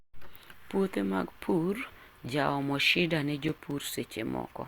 Puothe mag pur jaomo shida ne jopur secchemoko.